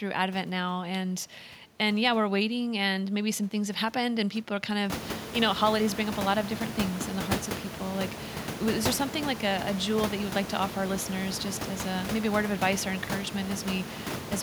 through Advent now, and and yeah, we're waiting, and maybe some things have happened, and people are kind of, you know, holidays bring up a lot of different things in the hearts of people. Like, is there something like a, a jewel that you would like to offer our listeners, just as a maybe a word of advice or encouragement as we as